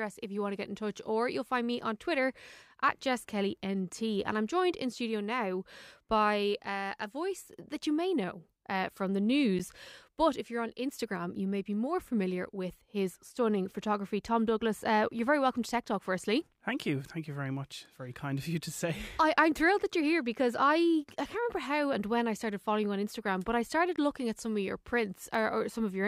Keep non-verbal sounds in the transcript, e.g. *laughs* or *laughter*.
address if you want to get in touch, or you'll find me on Twitter at Jess Kelly NT. And I'm joined in studio now by uh, a voice that you may know uh, from the news. But if you're on Instagram, you may be more familiar with his stunning photography. Tom Douglas, uh, you're very welcome to Tech Talk, firstly. Thank you. Thank you very much. Very kind of you to say. *laughs* I, am thrilled that you're here because I, I can't remember how and when I started following you on Instagram, but I started looking at some of your prints or, or some of your